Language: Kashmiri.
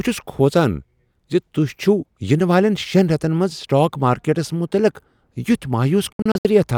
چُھس کھوژان زِ تُہۍ چھوٕ ینہٕ والؠن شیٛن ریتن منٛز سٹاک مارکیٹس متعلق یُتھ مایوس کن نظریہٕ